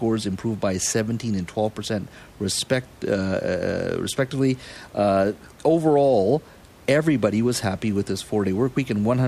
scores improved by 17 and 12%, respect, uh, respectively. overall, everybody was happy with this four day work week, and